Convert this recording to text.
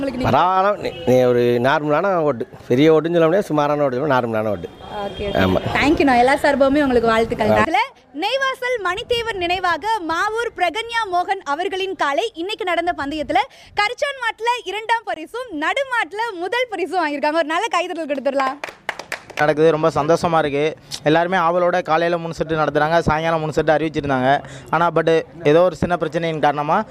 உங்களுக்கு பரவாயில்ல ஒரு நார்மலான ஓட்டு பெரிய ஓட்டுன்னு சொல்ல சுமாரான ஓட்டு நார்மலான ஓட்டு ஓகே ஆமாம் தேங்க்யூண்ணா எல்லா சார்புமே உங்களுக்கு வாழ்த்துக்கள் அதில் நெய்வாசல் மணித்தேவர் நினைவாக மாவூர் பிரகன்யா மோகன் அவர்களின் காலை இன்னைக்கு நடந்த பந்தயத்தில் கரிச்சான் மாட்டில் இரண்டாம் பரிசும் நடுமாட்டில் முதல் பரிசும் வாங்கியிருக்காங்க ஒரு நல்ல கைதல் கொடுத்துடலாம் நடக்குது ரொம்ப சந்தோஷமாக இருக்குது எல்லாருமே ஆவலோட காலையில் மூணு செட்டு நடத்துகிறாங்க சாயங்காலம் மூணு அறிவிச்சிருந்தாங்க ஆனால் பட் ஏதோ ஒரு சின்ன பிரச்சனையின் காரணமாக